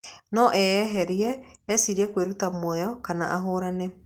No eyeherie, ecirie kwĩruta mũoyo kana ahũrane.